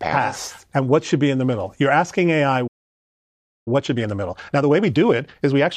past. past. And what should be in the middle? You're asking AI what should be in the middle. Now, the way we do it is we actually